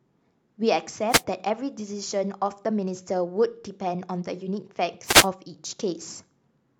we accept that every decision of the Minister would depend on the unique facts of each case